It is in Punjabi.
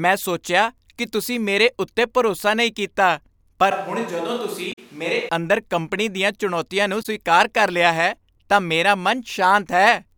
ਮੈਂ ਸੋਚਿਆ ਕਿ ਤੁਸੀਂ ਮੇਰੇ ਉੱਤੇ ਭਰੋਸਾ ਨਹੀਂ ਕੀਤਾ ਪਰ ਹੁਣ ਜਦੋਂ ਤੁਸੀਂ ਮੇਰੇ ਅੰਦਰ ਕੰਪਨੀ ਦੀਆਂ ਚੁਣੌਤੀਆਂ ਨੂੰ ਸਵੀਕਾਰ ਕਰ ਲਿਆ ਹੈ, ਤਾਂ ਮੇਰਾ ਮਨ ਸ਼ਾਂਤ ਹੈ।